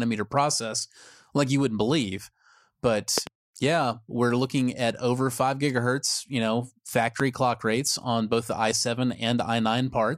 nanometer process like you wouldn't believe. But yeah, we're looking at over five gigahertz, you know, factory clock rates on both the i7 and i9 parts.